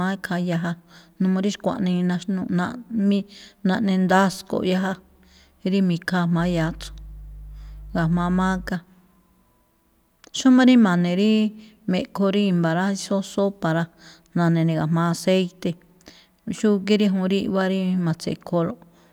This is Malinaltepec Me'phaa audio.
ikhaa yaja, n uu rí xkuaꞌnii naxnúꞌ-naꞌ mí naꞌne ndasko̱ꞌ yaja, rí mi̱khaa jma̱á yatso̱ ga̱jma̱á mágá. Xómá rí ma̱ne̱ ríí me̱ꞌkho rí i̱mba̱ rá, xóo sopa rá, na̱ne̱ ne̱ ga̱jma̱á aceite, xúgíí rí juun rí i̱ꞌwá rí ma̱tse̱kho̱o̱lo̱ꞌ,